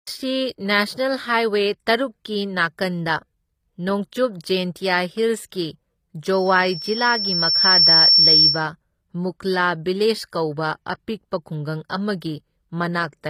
ꯃꯁꯤ national highway ꯇꯔꯨꯛꯀꯤ ꯅꯥꯀꯟꯗ ꯅꯣꯡꯆꯨꯞ ꯖꯦꯟꯇꯤꯌꯥ ꯍꯤꯜꯁꯀꯤ ꯖꯣꯋꯥꯏ ꯖꯤꯂꯥꯒꯤ ꯃꯈꯥꯗ ꯂꯩꯕ ꯃꯨꯈꯂꯥ ꯚꯤꯂꯦꯖ ꯀꯧꯕ ꯑꯄꯤꯛꯄ ꯈꯨꯡꯒꯪ ꯑꯃꯒꯤ ꯃꯅꯥꯛꯇ